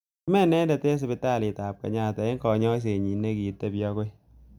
Kime inendet eng sipitalit ab Kenyatta eng kanyoiset nyi nekitebi akoi.